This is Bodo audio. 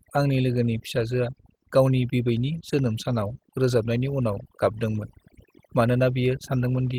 आंनि लोगोनि फिसाजोआ गावनि बिबैनि जोनोम सानाव रोजाबनायनि उनाव गाबदोंमोन मानोना बियो सानदोंमोनदि